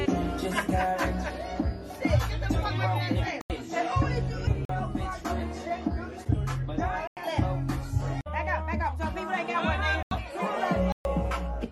Yeah.